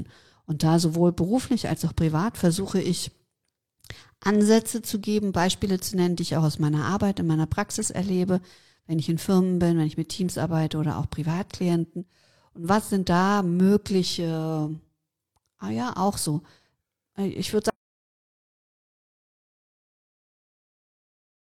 Und da sowohl beruflich als auch privat versuche ich Ansätze zu geben, Beispiele zu nennen, die ich auch aus meiner Arbeit, in meiner Praxis erlebe, wenn ich in Firmen bin, wenn ich mit Teams arbeite oder auch Privatklienten. Und was sind da mögliche, ah ja, auch so. Ich würde sagen,